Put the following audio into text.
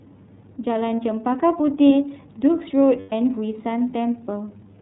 Jalan Chempaka Puteh Duke's Road and Hwee San Temple